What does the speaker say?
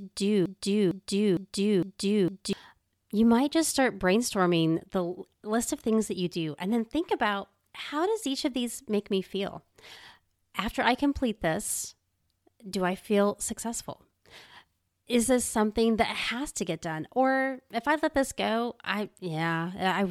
You might just start brainstorming the list of things that you do and then think about how does each of these make me feel? After I complete this, do I feel successful? Is this something that has to get done? Or if I let this go, I, yeah, I